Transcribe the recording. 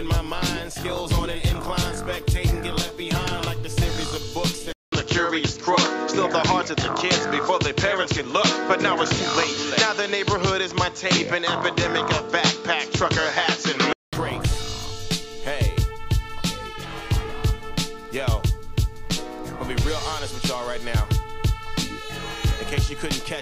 my mind. Skills on an incline, spectating, get left behind like the series of books. And I'm the curious crook, still the hearts of the kids before their parents can look. But now it's too late. Now the neighborhood is my tape, an epidemic of backpack, trucker hats, and milk crates. Hey, yo, I'll be real honest with y'all right now case you couldn't catch